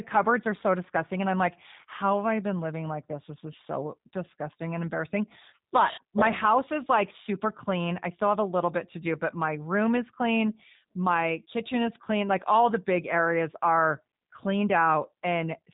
cupboards are so disgusting. And I'm like, how have I been living like this? This is so disgusting and embarrassing. But my house is like super clean. I still have a little bit to do, but my room is clean. My kitchen is clean. Like all the big areas are cleaned out and